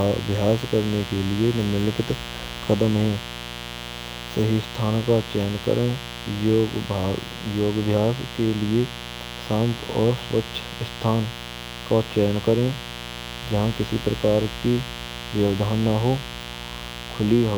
abhas karne ke lie nimlikhit kadam hai. Sahee sthaan ka chayan karen. Yogbhaas yogya vyaas ke lie shaant aur svachchh sthaan ka chayan karen. Jahaan kisee prakaar kee vyavdhan na ho. Khulee